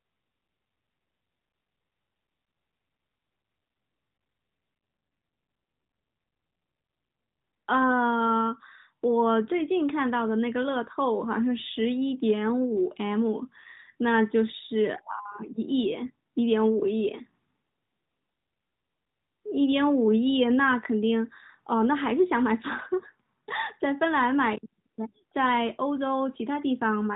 呃，我最近看到的那个乐透好像是十一点五 M，那就是啊一亿，一点五亿。一点五亿，那肯定，哦，那还是想买房，在芬兰买一些在欧洲其他地方买